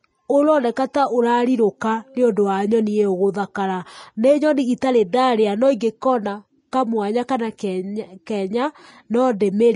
ũroneka ta ũrarirũka nĩũndu wa nyoni ĩyo gũthakara. Nĩ nyoni itarĩ ndarĩa no ingekona kamwanya kana kenya no ndĩmĩrĩe